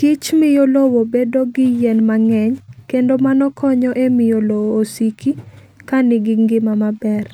Kich miyo lowo bedo gi yien mang'eny, kendo mano konyo e miyo lowo osiki ka nigi ngima maber.